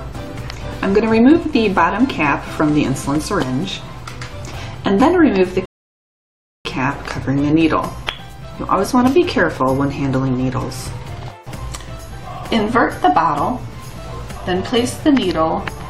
I'm going to remove the bottom cap from the insulin syringe and then remove the cap covering the needle. You always want to be careful when handling needles. Invert the bottle, then place the needle